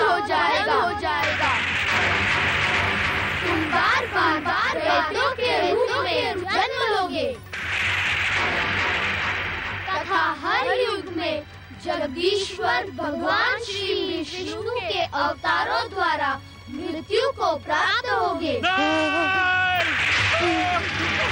का पतन हो जाएगा बार बार दैत्यों के रूप में जन्म लोगे तथा हर युग में जगदीश्वर भगवान श्री विष्णु के अवतारों द्वारा मृत्यु को प्राप्त होगे